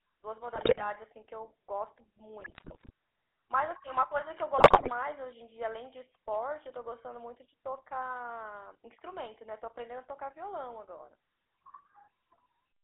duas modalidades assim que eu gosto muito. Mas assim, uma coisa que eu gosto mais hoje em dia, além de esporte, eu tô gostando muito de tocar instrumento, né? Tô aprendendo a tocar violão agora.